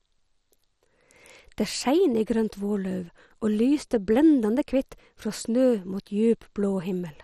Det skein i grønt vårlauv og lyste blendande kvitt frå snø mot djup, blå himmel.